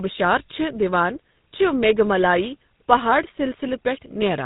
آبشار چھِ دِوان چھِ میگھمالائی پہاڑ سلسلہٕ پٮ۪ٹھ نیران۔